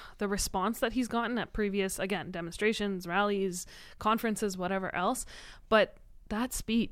the response that he's gotten at previous again demonstrations, rallies, conferences, whatever else, but that speech,